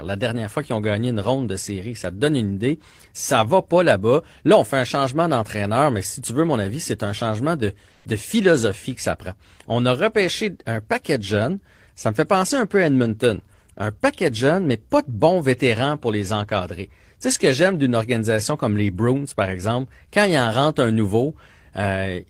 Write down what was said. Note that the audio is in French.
la dernière fois qu'ils ont gagné une ronde de série. Ça te donne une idée. Ça va pas là-bas. Là, on fait un changement d'entraîneur, mais si tu veux, mon avis, c'est un changement de, philosophie que ça prend. On a repêché un paquet de jeunes. Ça me fait penser un peu à Edmonton. Un paquet de jeunes, mais pas de bons vétérans pour les encadrer. Tu sais ce que j'aime d'une organisation comme les Bruins, par exemple, quand il en rentre un nouveau, euh,